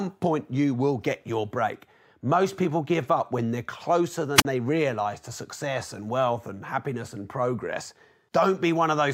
point, you will get your break. Most people give up when they're closer than they realize to success and wealth and happiness and progress. Don't be one of those